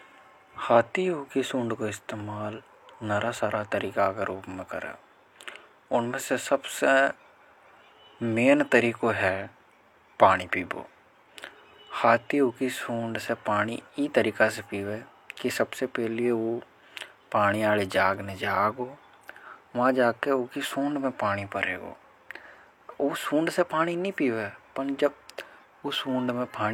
हाथियों की सूंड को इस्तेमाल नरा सारा तरीका का रूप में करें। उनमें से सबसे मेन तरीको है पानी पीवो। हाथियों की सूंड से पानी इन तरीका से पीवे। कि सबसे पहले वो पानी आले जागन जागो। महा जाके वो की सूंड में पानी भरेगो। वह सूंड से पानी नहीं पीवा है पर जब वह सूंद में पानी